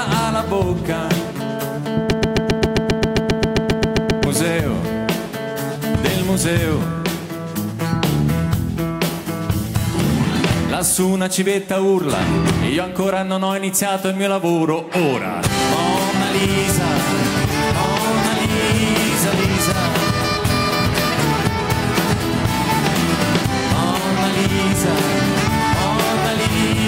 ha la bocca museo, del museo. Lassù una civetta urla, io ancora non ho iniziato il mio lavoro, ora. Oh, Mona Lisa, Mona oh,